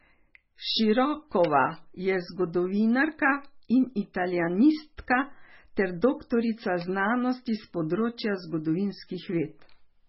Širokova je zgodovinarka in italijanistka ter doktorica znanosti s področja zgodovinskih ved.